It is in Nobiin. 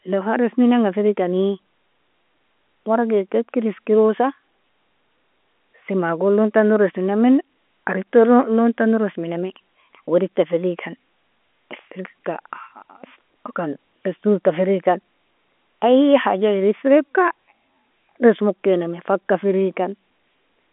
Lawha resmin'ga firgikani, warageaka ikir iskirosa semagon lontano resminamen, ariddton lontano resminame, weritta firgikan, ifergeka sesurka firgikan, ayy hajae irin frigeka resma ukkename, fakka firgikan,